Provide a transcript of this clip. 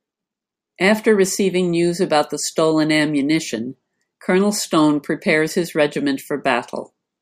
After receiving news about the stolen ammunition, Colonel Stone prepares his regiment for battle.